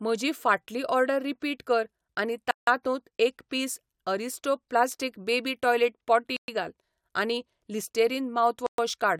म्हजी फाटली order repeat कर आनी तातूंत एक piece Aristo plastic baby toilet potty घाल आनी लिस्टेरीन माउथवॉश काड.